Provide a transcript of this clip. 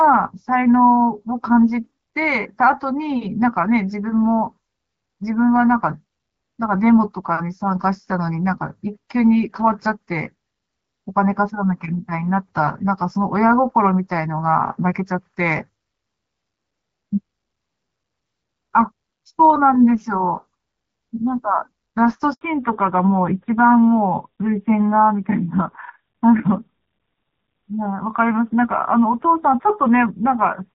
が才能を感じてた後に、なんかね、自分も、自分はなんか、なんかデモとかに参加してたのに、なんか一級に変わっちゃって、お金稼がなきゃみたいになった、なんかその親心みたいのが泣けちゃって、あ、そうなんですよ。なんか、ラストシーンとかがもう一番もう、涙腺が、みたいな、あの、はい、わかります。なんか、あの、お父さん、ちょっとね、なんか、少